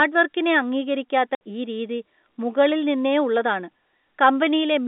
വർക്കിനെ അംഗീകരിക്കാത്ത ഈ രീതി മുകളിൽ നിന്നെ ഉള്ളതാണ്, കമ്പനിയിലെ